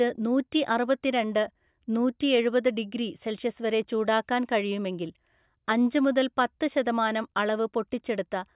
നൂറ്റിഅറുപത്തിരണ്ട്, നൂറ്റിഎഴുപത് degree Celsius വരെ ചൂടാക്കാൻ കഴിയുമെങ്കിൽ അഞ്ച് മുതൽ പത്ത് ശതമാനം അളവ് പൊട്ടിച്ചെടുത്ത